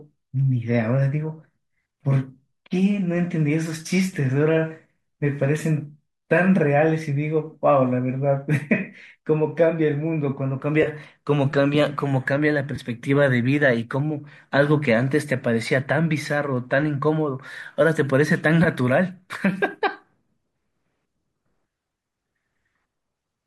ni idea. Ahora digo, ¿por qué no entendí esos chistes? Ahora me parecen tan reales y digo, wow, la verdad, cómo cambia el mundo, cuando cambia, cómo cambia, cómo cambia la perspectiva de vida y cómo algo que antes te parecía tan bizarro, tan incómodo, ahora te parece tan natural.